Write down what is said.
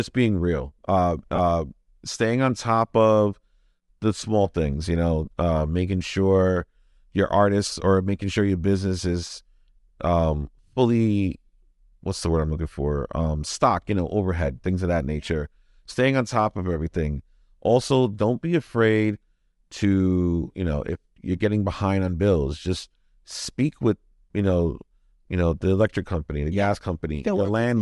being real, uh, uh, staying on top of the small things, you know, uh, making sure your artists or making sure your business is um, fully what's the word I'm looking for? Um, stock, you know, overhead, things of that nature. Staying on top of everything. Also, don't be afraid to you know if you're getting behind on bills, just speak with you know you know the electric company, the gas company, They'll the landlord.